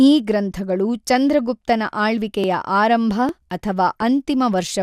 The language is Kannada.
ಈ ಗ್ರಂಥಗಳು ಚಂದ್ರಗುಪ್ತನ ಆಳ್ವಿಕೆಯ ಆರಂಭ ಅಥವಾ ಅಂತಿಮ